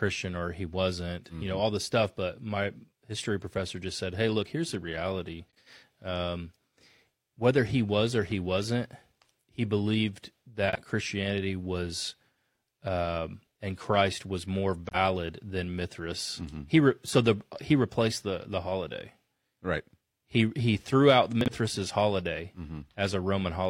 Christian or he wasn't, mm-hmm. you know, mm-hmm. all this stuff. But my history professor just said, hey, look, here's the reality. Um, whether he was or he wasn't, he believed that Christianity was um, and Christ was more valid than Mithras. Mm-hmm. He re- so the he replaced the the holiday. Right he he threw out the Mithras's holiday mm-hmm. as a Roman